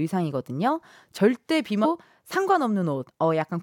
의상이거든요. 절대 비 맞아도 상관없는 옷, 어, 약간